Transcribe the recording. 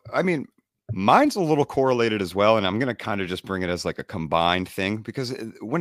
I mean, Mine's a little correlated as well, and I'm going to kind of just bring it as like a combined thing because uh, when